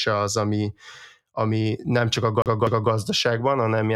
az, ami ami nem csak a gazdaságban, hanem ilyen